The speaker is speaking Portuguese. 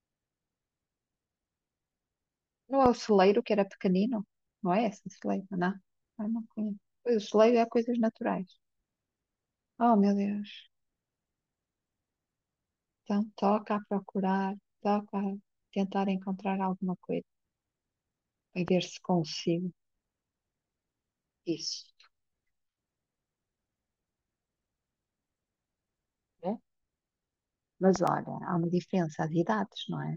Não é o celeiro que era pequenino? Não é esse celeiro, não? Ah, não conheço. Pois, O celeiro é coisas naturais. Oh, meu Deus. Então, toca a procurar, toca a tentar encontrar alguma coisa e ver se consigo isso. né? Mas olha, há uma diferença de idades, não é?